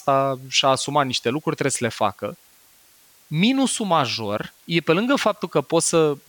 asta și-a asumat niște lucruri, trebuie să le facă. Minusul major e pe lângă faptul că poți să